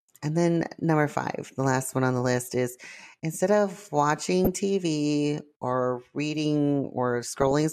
And then number five, the last one on the list is instead of watching TV or reading or scrolling